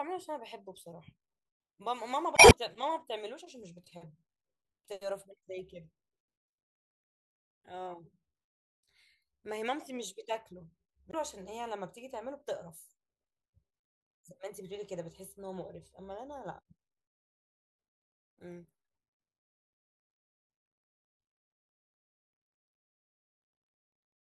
اعمله عشان انا بحبه بصراحه مام- ماما بت... ماما ما بتعملوش عشان مش بتحبه بتقرف منه زي كده اه ما هي مامتي مش بتاكله مش عشان هي لما بتيجي تعمله بتقرف زي ما انت بتقولي كده بتحس ان هو مقرف اما انا لا مم.